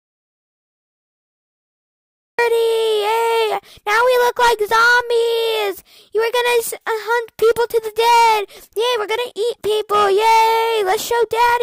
Yay! dirty. Yay! Now we look like zombies we're gonna uh, hunt people to the dead. Yay, we're gonna eat people. Yay, let's show daddy